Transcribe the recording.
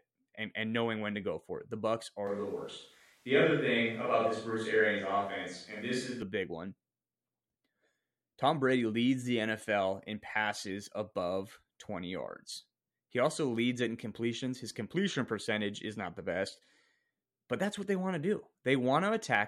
and, and knowing when to go for it. The Bucks are the worst. The other thing about this Bruce Arians offense, and this is the big one, Tom Brady leads the NFL in passes above 20 yards. He also leads it in completions. His completion percentage is not the best, but that's what they want to do. They want to attack